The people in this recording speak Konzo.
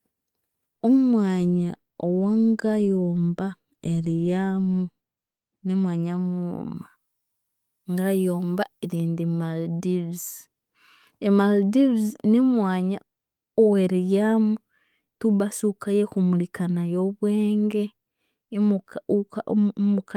Omwanya owangayighomba eriyamu nimwanya mughuma; ngayighomba erighenda emaldives. Emaldives nimwanya oweriyamu tu basi ighukayahumulikanaya obwenge, imuka